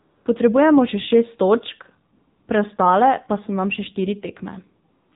Potrebujemo še šest točk, preostale pa so nam še štiri tekme.